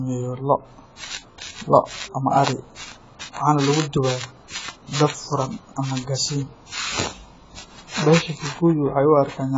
sameeyo lo', ido ama arri, waxaana lagu dubaa dab furan ama gasiin. Beesha Kikuyu waxay u arkaan